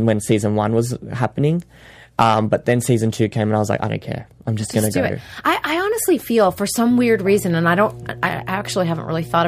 when season one was happening. Um, but then season two came, and I was like, I don't care. I'm just, just gonna go. I, I honestly feel, for some weird reason, and I don't, I actually haven't really thought